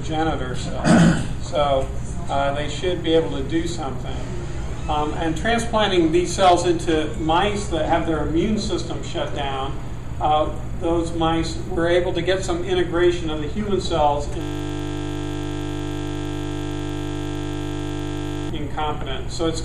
progenitor cell. So uh, they should be able to do something. Um, and transplanting these cells into mice that have their immune system shut down, uh, those mice were able to get some integration of the human cells in incompetent. So it's